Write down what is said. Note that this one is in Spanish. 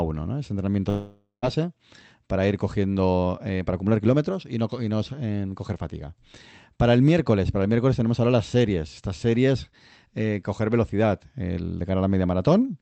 1, ¿no? Ese entrenamiento base para ir cogiendo, eh, para acumular kilómetros y no, y no coger fatiga. Para el miércoles, para el miércoles tenemos ahora las series, estas series eh, coger velocidad el de cara a la media maratón.